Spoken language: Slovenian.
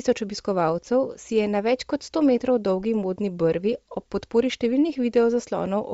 tisoč obiskovalcev si je na več kot sto metrov dolgi modni brvi ob podpori številnih video zaslonov